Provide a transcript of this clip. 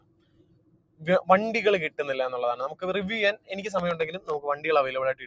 വണ്ടികൾ കിട്ടുന്നില്ല എന്നുള്ളതാണ് നമുക്ക് റിവ്യൂ ചെയ്യാൻ എനിക്ക് സമയമുണ്ടെങ്കിലും നമുക്ക് വണ്ടികൾ അവൈലബിൾ ആയിട്ട്